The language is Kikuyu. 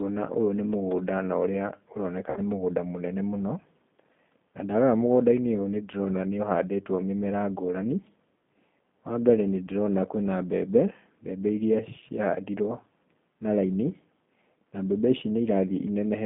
nguona ũyũ nĩ mũgũnda na ũrĩa ũroneka nĩ mũgũnda mũnene mũno, na ndarora mũgũnda-inĩ ũyũ nĩ ndĩrona nĩ ũhandĩtwo mĩmera ngũrani, wambere nĩ ndĩrona kwĩna mbembe, mbembe iria ciahandirwo na raini, na mbembe ici nĩ irathiĩ inenehete